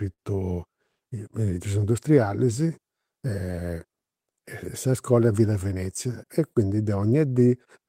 scritu me is industrialis e s'iscola fiat a Venezia e quindi deu 'onnia dì